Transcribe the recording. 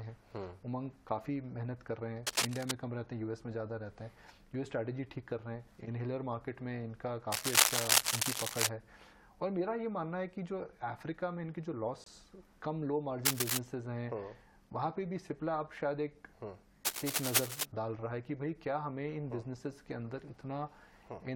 हैं हम्म। उमंग काफ़ी मेहनत कर रहे हैं इंडिया में कम रहते हैं यूएस में ज़्यादा रहते हैं यूएस स्ट्रैटेजी ठीक कर रहे हैं इनहेलर मार्केट में इनका काफ़ी अच्छा इनकी पकड़ है और मेरा ये मानना है कि जो अफ्रीका में इनकी जो लॉस कम लो मार्जिन बिजनेसेस हैं वहाँ पे भी सिप्ला अब शायद एक एक नज़र डाल रहा है कि भाई क्या हमें इन बिजनेसेस के अंदर इतना हाँ।